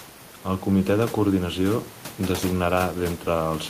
El Comité de Coordinació designarà, d'entre els